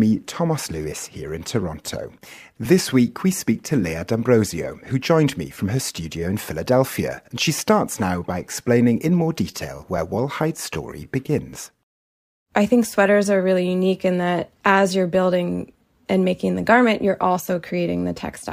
me, Thomas Lewis, here in Toronto. This week, we speak to Leah D'Ambrosio, who joined me from her studio in Philadelphia, and she starts now by explaining in more detail where Wol Hide's story begins. I think sweaters are really unique in that as you're building and making the garment, you're also creating the textile.